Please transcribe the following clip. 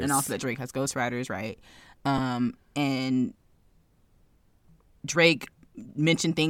And also that Drake has ghostwriters, right? Um, and Drake mentioned things